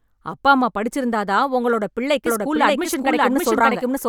அப்பா அம்மா படிச்சிருந்தா தான் உங்களோட பிள்ளைக்கு ஸ்கூல்ல அட்மிஷன் கிடைக்கும்னு சொல்றாங்க